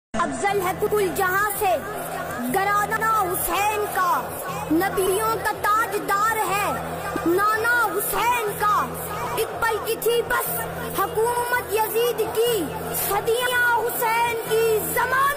अफजल है कुल जहां से गराना हुसैन का नबियों का ताजदार है नाना हुसैन का एक पल की थी बस हुकूमत यजीद की सदियां हुसैन की जमा